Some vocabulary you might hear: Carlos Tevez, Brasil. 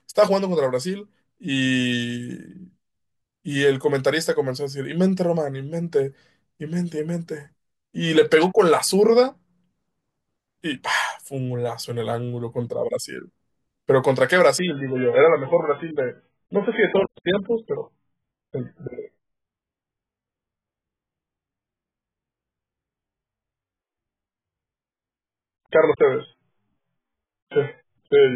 Estaba jugando contra Brasil y... Y el comentarista comenzó a decir, invente, Román, invente, invente, invente. Y le pegó con la zurda y ¡pah! fue un lazo en el ángulo contra Brasil. Pero ¿contra qué Brasil, digo yo? Era la mejor Brasil de, no sé si de todos los tiempos, pero de, de Carlos Tevez. Sí, sí,